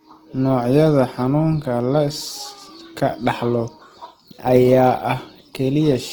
Noocyada xanuunka la iska dhaxlo ayaa ah kaliya